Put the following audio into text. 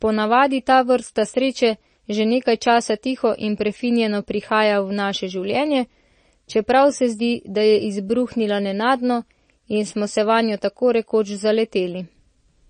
Po navadi ta vrsta sreče že nekaj časa tiho in prefinjeno prihaja v naše življenje, čeprav se zdi, da je izbruhnila nenadno in smo se vanjo tako rekoč zaleteli.